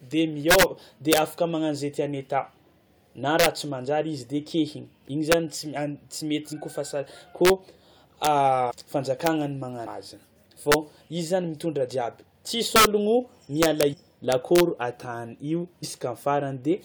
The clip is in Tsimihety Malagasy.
de mihôa de afaka magnano zay tiany ata na raha tsy manjary izy de ekehiny, igny zany tsy am- tsy mety igny kaofa sar- kôa fanjakagna no magnano azy fô izy zany mitondra jiaby, tsisy ôlogno miala lakôro an-tany io jusk'am'farany de